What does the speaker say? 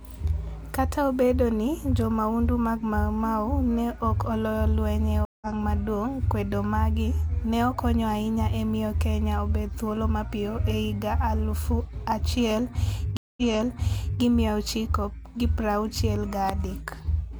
Kata obedo ni jo mahundu mag Maumau ne ok oloyo lweny e okang' maduong', kwedo margi ne okonyo ahinya e miyo Kenya obed thuolo mapiyo e higa 1963.